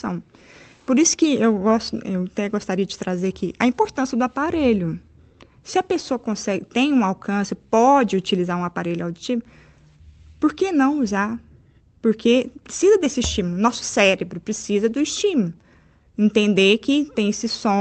Por isso que eu gosto, eu até gostaria de trazer aqui a importância do aparelho. Se a pessoa consegue, tem um alcance, pode utilizar um aparelho auditivo, por que não usar? Porque precisa desse estímulo. Nosso cérebro precisa do estímulo. Entender que tem esse som